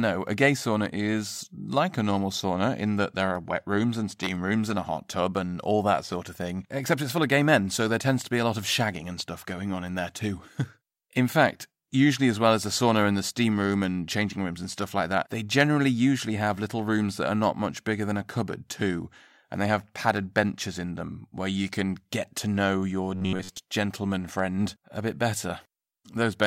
know, a gay sauna is like a normal sauna in that there are wet rooms and steam rooms and a hot tub and all that sort of thing, except it's full of gay men, so there tends to be a lot of shagging and stuff going on in there too. in fact, usually as well as the sauna and the steam room and changing rooms and stuff like that, they generally usually have little rooms that are not much bigger than a cupboard too, and they have padded benches in them where you can get to know your newest gentleman friend a bit better. Those